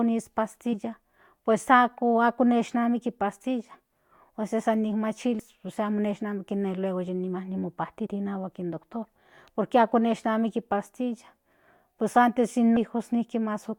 in pastilla pues akokinamiki in pastilla ósea ni machilis onkpajtijti nika in doctor por que amo neshnamiki in pastilla pues antes in nohijos de kien